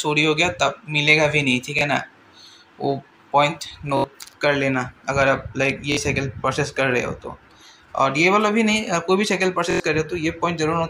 चोरी हो गया तब मिलेगा भी नहीं ठीक है ना वो पॉइंट नोट कर लेना अगर आप लाइक ये साइकिल परचेस कर रहे हो तो और ये वाला भी नहीं कोई भी साइकिल परचेस कर रहे हो तो ये पॉइंट ज़रूर नोट